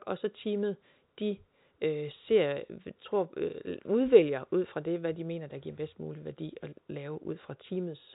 og så teamet, de øh, ser, tror, øh, udvælger ud fra det, hvad de mener, der giver bedst mulig værdi at lave ud fra teamets